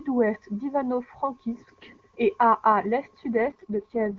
sud-ouest d'Ivano-Frankivsk et à à l'est-sud-est de Kiev.